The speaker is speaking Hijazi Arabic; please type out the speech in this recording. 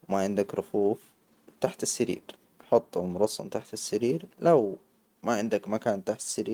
وما عندك رفوف تحت السرير حطهم رسهم تحت السرير، لو ما عندك مكان تحت السرير